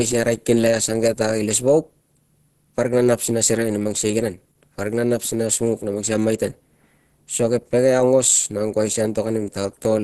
si arai kinle asange ta ilesvauk parik na angkuai si serei mang sikei a igenen, parik na nap si na sunguk na mang sikei na maiten so kag pege aungos no angkuai si antok anim ta kag to